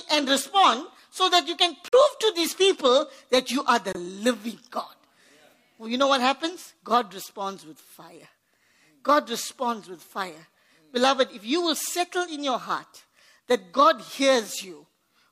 and respond so that you can prove to these people that you are the living God. Well, you know what happens? God responds with fire. God responds with fire. Beloved, if you will settle in your heart that God hears you